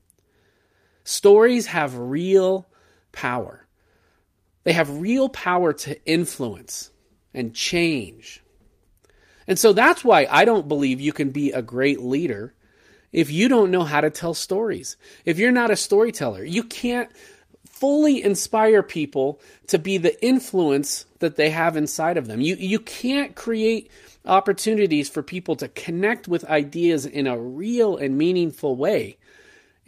Stories have real power, they have real power to influence and change. And so that's why I don't believe you can be a great leader if you don't know how to tell stories. If you're not a storyteller, you can't fully inspire people to be the influence that they have inside of them. You you can't create opportunities for people to connect with ideas in a real and meaningful way